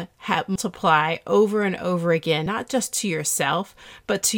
have multiply over and over again, not just to yourself, but to